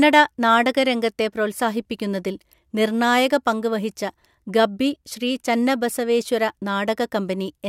നാടകരംഗത്തെ പ്രോത്സാഹിപ്പിക്കുന്നതിൽ നിർണായക പങ്ക് വഹിച്ച ഗബ്ബി ശ്രീ ചന്നബസവേശ്വര നാടക കമ്പനി